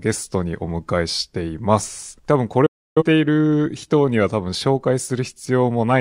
ゲストにお迎えしています多分これている人には多分紹介する必要もな